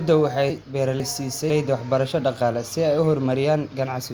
waxay siisaa beeralayda waxbarasho dhaqaale si ay u horumariyaan ganacsigooda.